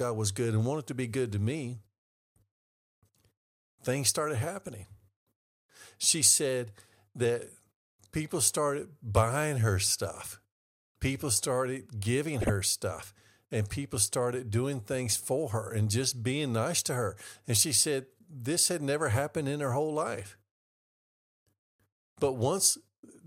God was good and wanted to be good to me, things started happening. She said that people started buying her stuff, people started giving her stuff, and people started doing things for her and just being nice to her. And she said this had never happened in her whole life. But once